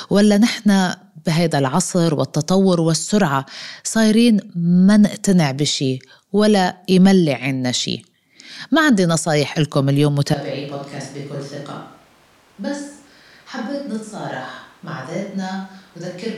ولا نحن بهيدا العصر والتطور والسرعة صايرين ما نقتنع بشي ولا يملي عنا شي ما عندي نصايح لكم اليوم متابعي بودكاست بكل ثقة بس حبيت نتصارح مع ذاتنا وذكركم